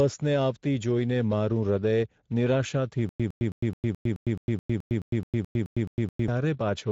બસને આવતી જોઈને મારું હૃદય નિરાશાથી ક્યારે પાછો